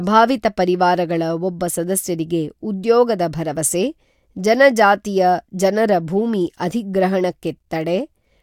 ಪ್ರಭಾವಿತ ಪರಿವಾರಗಳ ಒಬ್ಬ ಸದಸ್ಯರಿಗೆ ಉದ್ಯೋಗದ ಭರವಸೆ, ಜನಜಾತಿಯ ಜನರ ಭೂಮಿ ಅಧಿಗ್ರಹಣಕ್ಕೆ ತಡೆ,